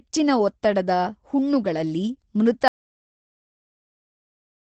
ಹೆಚ್ಚಿನ ಒತ್ತಡದ ಹುಣ್ಣುಗಳಲ್ಲಿ ಮೃತ